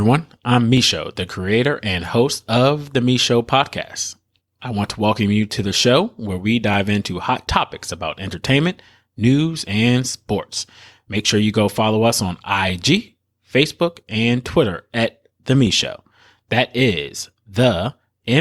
everyone, I'm Me Sheaux, the creator and host of the Me Sheaux podcast. I want to welcome you to the show where we dive into hot topics about entertainment, news, and sports. Make sure you go follow us on IG, Facebook, and Twitter at the Me Sheaux. That is the M